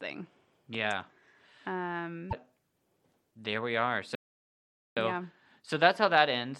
thing. Yeah. Um. But there we are. So. Yeah. So that's how that ends.